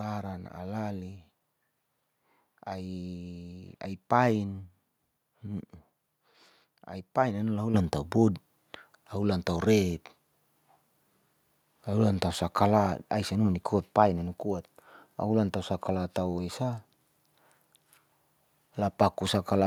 puraran, alali. ai pain lahulan ta bodi lahulan tau rep, lahulan tausakala, ai sanuna ni koat paina nikot ulan tasakal atau esa la paku sakala